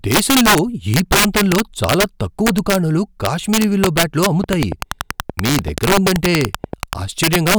దేశంలో ఈ ప్రాంతంలో చాలా తక్కువ దుకాణాలు కాశ్మీరీ విల్లో బ్యాట్లు అమ్ముతాయి. మీదగ్గర ఉందంటే ఆశ్చర్యంగా